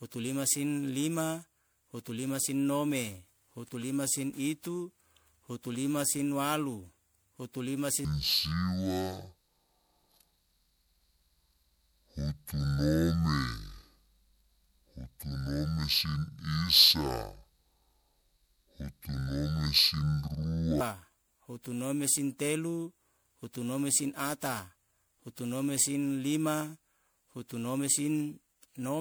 Hutu lima sin lima hutu lima sin nome hutu lima sin itu hutu lima sin walu hutu lima sin siwa hutu nome. hutu nome sin isa hutu nome sin rua hutu nome sin telu hutu nome sin ata hutu nome sin lima hutu nome sin